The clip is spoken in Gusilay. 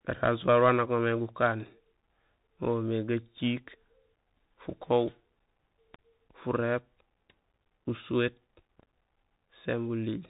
É rasoir wanja guŋa yo mé gukaan wo woomé gajiik fukoow; furéép, usuwét sin buliil.